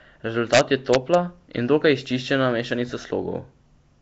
Rezultat je topla in dokaj izčiščena mešanica slogov.